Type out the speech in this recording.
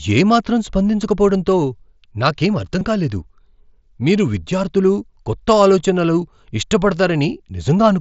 ఏ మాత్రం స్పందించకపోవటంతో నాకేం అర్ధం కాలేదు, మీరు విద్యార్థులు కొత్త ఆలోచనలు ఇష్టపడతారని నిజంగా